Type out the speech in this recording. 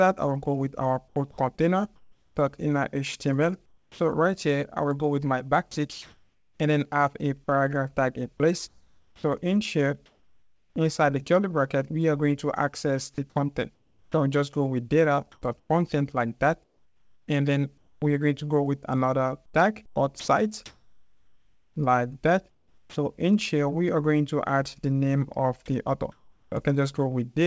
that, I will go with our code container dot inner HTML. So right here, I will go with my backtick and then have a paragraph tag in place. So in here, inside the curly bracket, we are going to access the content. So I'll just go with data dot content like that. And then we are going to go with another tag outside, like that. So in here, we are going to add the name of the author. So I can just go with